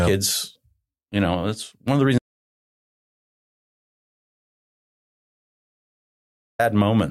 yep. kids you know, it's one of the reasons sad moments